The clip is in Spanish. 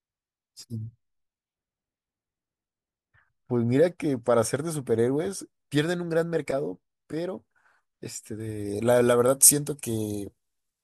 Sí. Pues mira que para ser de superhéroes pierden un gran mercado, pero este, de- la, la verdad siento que